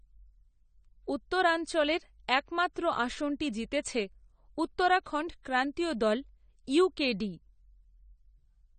উত্তরাঞ্চলের, এক মাত্র আসনটি জিতেছে, উত্তরাখণ্ড ক্রান্তীয় দল, ইউ, কে ডি